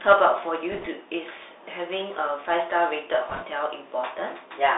how about for you do is having a five star rated hotel important